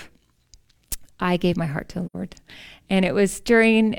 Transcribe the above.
I gave my heart to the Lord. And it was during